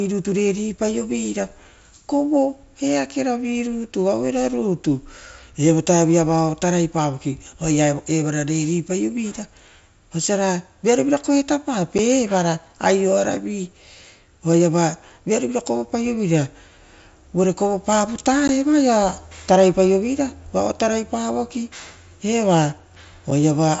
rutu vatatopoparo, kovo eakera vi rutu evovataia vao tarai pavoki ia evara ratatopopaioveira oisira vearo vira koetapape evara aioara vi oaiaa vearopie vira kuvo paroveira vaoia taraipa voki, oaiava oaravu